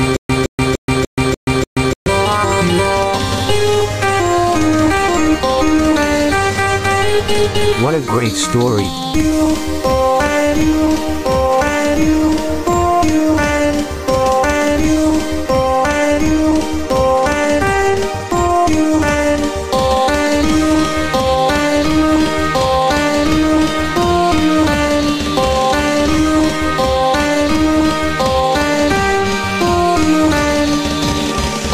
What a great story.